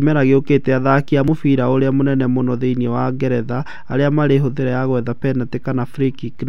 kĩmera gĩukĩte athaki a mũbira ũrĩa mũnene mũno thĩinĩ wa Ngeretha arĩa marĩ hũthĩra ya gwetha penalty kana free kick